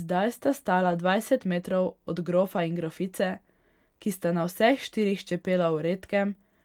Zdaj sta stala dvajset metrov od grofa in grofice, ki sta na vseh štirih čepela v redkem,